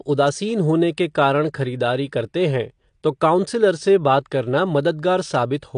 उदासीन होने के कारण खरीदारी करते हैं, तो काउंसलर से बात करना मददगार साबित